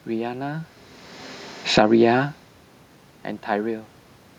Rhianna Sariah and Tyrell